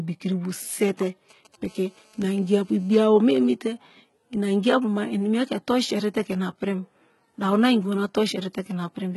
ibikiri bo sete piki ja ingiapu ina wome eni te bia ingaapu toru serite ke niaprin dabo na ingibo toruseri teke ina prim